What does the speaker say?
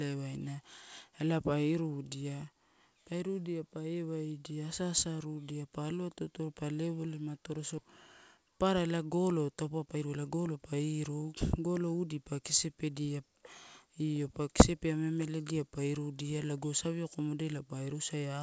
ewaina ela pa irudia. Pa irudia pa ewaidia asa asa rudia pa aloatoatoro a leevoli atorosomaia papara ela golo taupau wa ini ela golo pa iru. Golo udi pa kesepedia io pa kesepe ameameledia pa irrudia lago savioko modela pa irusaia